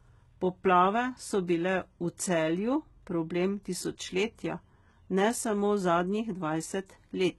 Poplave so bile v Celju problem tisočletja, ne samo zadnjih dvajset let.